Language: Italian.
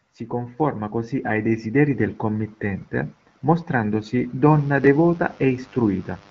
Si conforma così ai desideri del committente, mostrandosi donna devota e istruita.